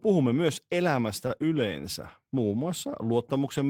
puhumme myös elämästä yleensä, muun muassa luottamuksen